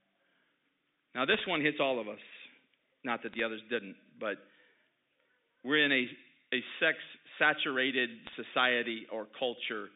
Now, this one hits all of us. Not that the others didn't, but we're in a, a sex saturated society or culture,